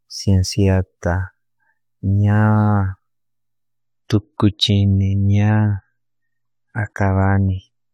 cienciata ña tukuy chikmi ña acabani